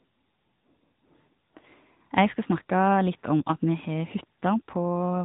Jeg skal snakke litt om at vi har hytte på